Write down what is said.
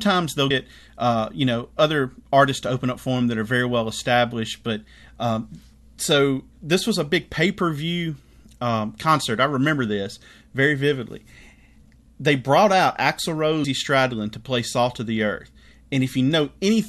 sometimes they'll get uh, you know other artists to open up for them that are very well established, but um, so this was a big pay per view um, concert. I remember this very vividly. They brought out Axl Rose Izzy Stradlin to play Salt of the Earth. And if you know anything